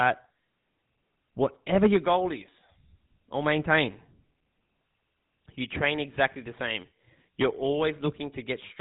whatever your goal is or maintain, you train exactly the same. You're always looking to get